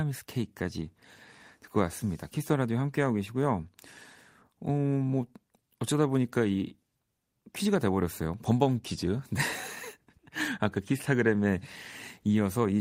티라미스 케이크까지 듣고 왔습니다. 키스 라디오 함께하고 계시고요. 어, 뭐 어쩌다 보니까 이 퀴즈가 돼버렸어요. 범범 퀴즈. 네. 아까 키스타그램에 이어서 이